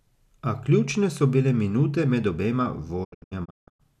A ključne so bile minute med obema vožnjama.